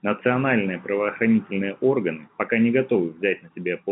Национальные правоохранительные органы пока не готовы взять на себя полную